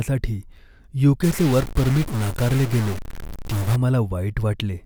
खेळण्यासाठी यू.के.चे work permit नाकारले गेले तेव्हा मला वाईट वाटले.